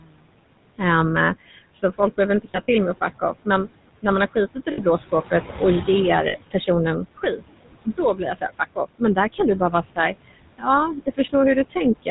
Mm. Um, så folk behöver inte säga till mig att fuck off. Men när man har skitit i det blå skåpet och ger personen skit, då blir jag så här fuck off. Men där kan du bara vara så här, ja, jag förstår hur du tänker,